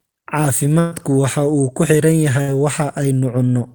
Caafimaadku waxa uu ku xidhan yahay waxa aynu cunno.